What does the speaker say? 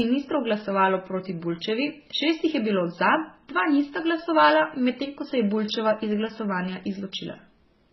ministrov glasovalo proti Bulčevi, šest jih je bilo za, dva nista glasovala, medtem ko se je Bulčeva iz glasovanja izločila.